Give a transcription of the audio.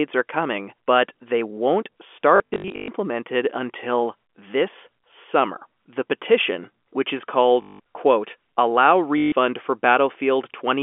are coming, but they won't start to be implemented until this summer. The petition, which is called, quote, Allow Refund for Battlefield